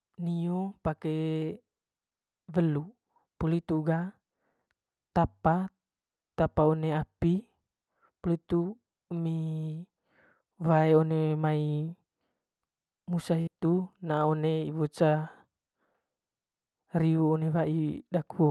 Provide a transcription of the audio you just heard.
nio pake welu poli hitu ga tapa tapa one api poli hitu emi wae one musa hitu na one ce riu one wai daku